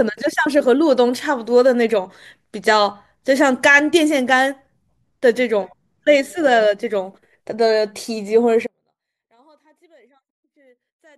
能就像是和路灯差不多的那种，比较就像杆电线杆的这种类似的这种它的体积或者什